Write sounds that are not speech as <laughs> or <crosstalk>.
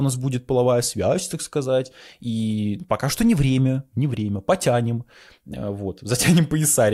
нас будет половая связь, так сказать, и пока что не время, не время, потянем, вот, затянем <laughs> пояса,